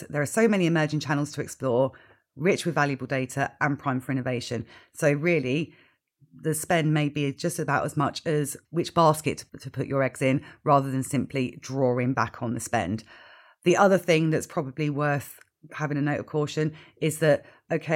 there are so many emerging channels to explore, rich with valuable data and prime for innovation. So, really, the spend may be just about as much as which basket to put your eggs in rather than simply drawing back on the spend. The other thing that's probably worth having a note of caution is that,